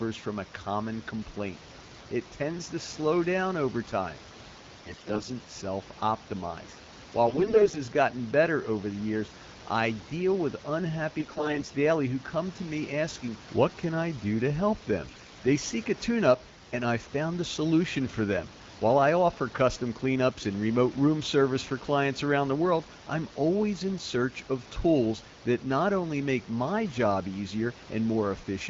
from a common complaint it tends to slow down over time. It doesn't self optimize. While Windows has gotten better over the years, I deal with unhappy clients daily who come to me asking, What can I do to help them? They seek a tune up, and I've found a solution for them. While I offer custom cleanups and remote room service for clients around the world, I'm always in search of tools that not only make my job easier and more efficient,